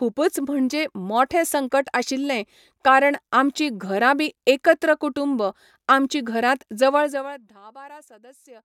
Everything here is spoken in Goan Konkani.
खूबच म्हणजे मोठे संकट आशिल्ले कारण आमची घरां बी एकत्र कुटूंब आमची घरांत जवळ जवळ धा बारा सदस्य